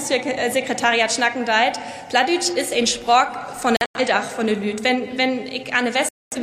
Niederdeutsch-Sekretariat schnacken deit, Plattdeutsch ist ein Sprock von Alldach, von der Lüd. Wenn, wenn ich an der Westküste